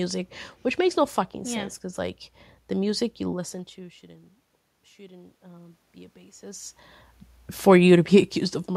music?" Which makes no fucking sense because like the music you listen to shouldn't shouldn't um, be a basis for you to be accused of